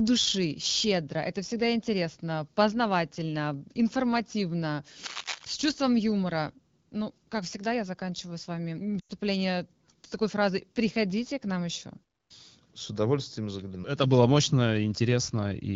души, щедро, это всегда интересно, познавательно, информативно, с чувством юмора. Ну, как всегда, я заканчиваю с вами выступление с такой фразой «приходите к нам еще» с удовольствием загляну. Это было мощно, интересно и